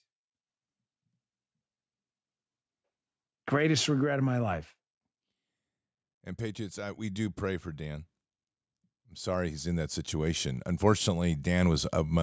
Greatest regret of my life. And Patriots, I, we do pray for Dan. I'm sorry he's in that situation. Unfortunately, Dan was among